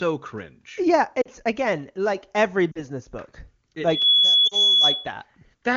cringe. Yeah, it's again like every business book. It, like they're all like that. That's